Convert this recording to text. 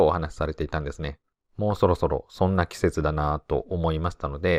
をお話しされていたんですね。もうそろそろそんな季節だなぁと思いましたので、